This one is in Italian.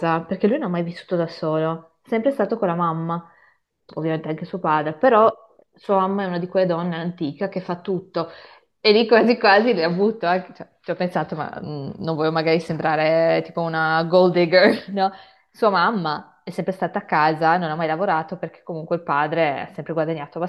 perché lui non ha mai vissuto da solo, è sempre stato con la mamma, ovviamente anche suo padre, però sua mamma è una di quelle donne antica che fa tutto. E lì quasi quasi le ha avuto, anche- cioè, ci ho pensato, ma mm, non voglio magari sembrare tipo una gold digger, no? Sua mamma è sempre stata a casa, non ha mai lavorato perché comunque il padre ha sempre guadagnato